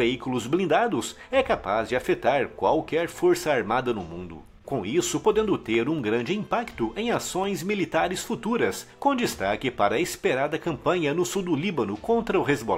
veículos blindados é capaz de afetar qualquer força armada no mundo com isso podendo ter um grande impacto em ações militares futuras, com destaque para a esperada campanha no sul do Líbano contra o Hezbollah.